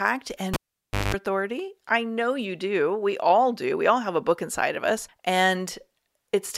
impact and authority? I know you do. We all do. We all have a book inside of us. And it's